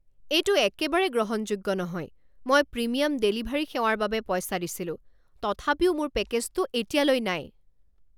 এইটো একেবাৰে গ্ৰহণযোগ্য নহয়! মই প্ৰিমিয়াম ডেলিভাৰী সেৱাৰ বাবে পইচা দিছিলো, তথাপিও মোৰ পেকেজটো এতিয়ালৈ নাই!